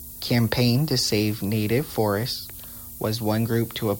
Campaign to Save Native Forests was one group to